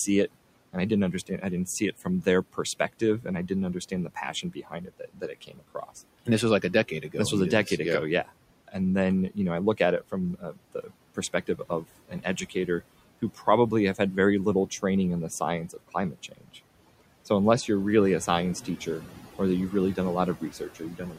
see it, and I didn't understand I didn't see it from their perspective, and I didn't understand the passion behind it that, that it came across. And this was like a decade ago. This was a decade this, ago, yeah. yeah and then you know I look at it from uh, the perspective of an educator who probably have had very little training in the science of climate change. So unless you're really a science teacher or that you've really done a lot of research or you've done a